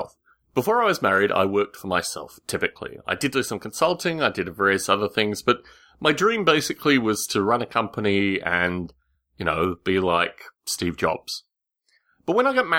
Before I was married, I worked for myself, typically. I did do some consulting, I did various other things, but my dream basically was to run a company and, you know, be like Steve Jobs. But when I got